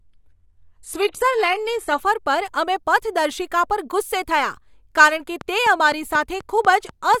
સ્વિટ્ઝર્લૅન્ડની સફર પર અમે પથદર્શિકા પર ગુસ્સે થયા કારણ કે તે અમારી સાથે ખૂબ જ